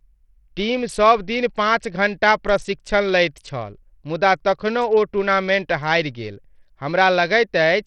Team सबदिन पाँच घण्टा प्रशिक्षण लैत छल मुदा तखनहुँ ओ टूर्नामेन्ट हारि गेल। हमरा लगैत अछि